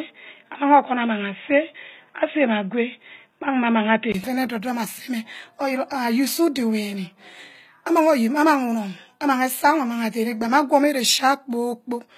among ogun amang asch, aseh meh agure amang meh amang aderi- ouen edudum asemeh are use ubai ewini, amang oyim, amang unum, amang egeh wor adeni gba agwor ma. ere-chi wor kpor-kpork